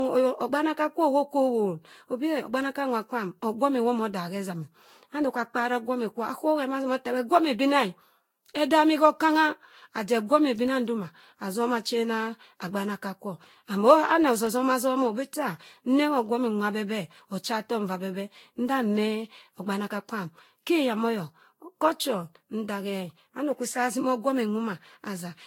ogbanaka kwo owop ka owon. Abi ah ogbanaka nwa kwam, ogwomi wono odaghe sam eh. mando kwa akpara ogwomi kwo ̣. Akhoghe maa si ma otami. Egwomi bina e. Edami gho okangha! Ajeh egwomini bina ndoma, asoma achena agbanaka kwo. And ana osisomi asomo o obi ta nnengha ogwomi. nwo abebe, ochatok nva abebe nda nne ogbana ka kwam khi iyamomo yong, kho ochon ntha heh e. Mando si sa atima ogwomi nwoma aza